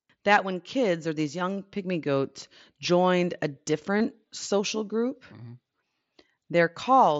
that when kids or these young pygmy goats joined a different social group, mm-hmm. their calls